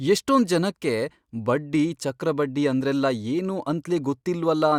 ಎಷ್ಟೊಂದ್ ಜನಕ್ಕೆ ಬಡ್ಡಿ, ಚಕ್ರ ಬಡ್ಡಿ ಅಂದ್ರೆಲ್ಲ ಏನೂ ಅಂತ್ಲೇ ಗೊತ್ತಿಲ್ವಲ